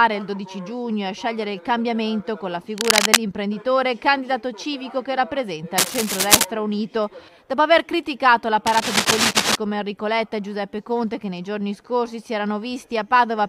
il 12 giugno e a scegliere il cambiamento con la figura dell'imprenditore candidato civico che rappresenta il centrodestra unito. Dopo aver criticato la parata di politici come Enrico Letta e Giuseppe Conte, che nei giorni scorsi si erano visti a Padova